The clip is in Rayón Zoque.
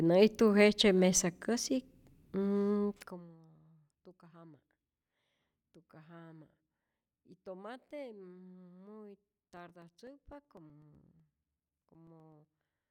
nä'ijtu jejtzye mesakäsi como tuka jama', tuka jama' y tomate muy tardatzäkpa como como